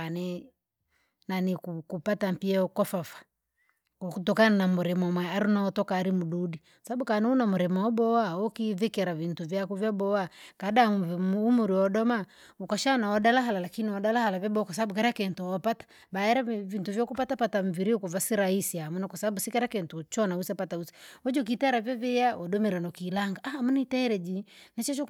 kani, nani kukupata mpia yokwafafa, ko kutokana mburi mwe mwealinotoka alimdudi, sabu kanunoma mulimobowa ukivikira vintu vyako vyabowa, kada mvi- muumuri wodoma, ukashana naodalahala lakini udalahala vyabowa kwasababu kira kintu wopata baele vi- vintu vyouku patapata mviri ukuvasirahisi hamuna kwasababu si kira kintu uchwana usapata usi, uju ukitera vyavia udomire nukilanga munitere jii nisijo